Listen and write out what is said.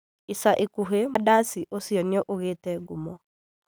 ica ikuhĩ, ndaci ũcio nĩũgĩte ngumo